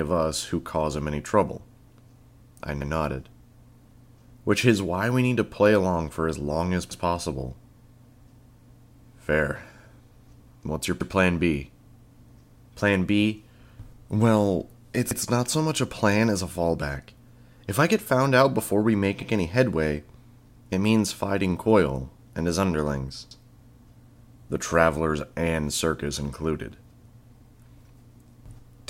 of us who cause him any trouble. I nodded. Which is why we need to play along for as long as possible. Fair. What's your plan B? Plan B? Well, it's not so much a plan as a fallback. If I get found out before we make any headway, it means fighting Coil, and his underlings, the travelers and circus included.